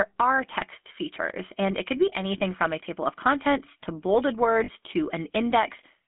there are text features. And it could be anything from a table of contents to bolded words to an index